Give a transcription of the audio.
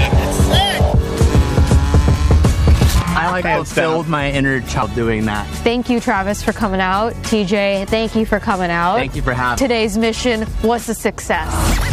like fulfilled my inner child doing that. Thank you, Travis, for coming out. TJ, thank you for coming out. Thank you for having Today's mission was a success.